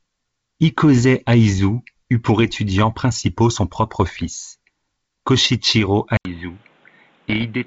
Ikōsai Aizu eut pour étudiants principaux son propre fils, Koshichiro Aizu, et